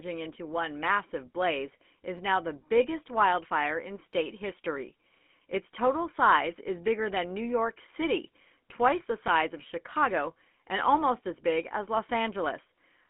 into one massive blaze, is now the biggest wildfire in state history. Its total size is bigger than New York City, twice the size of Chicago, and almost as big as Los Angeles.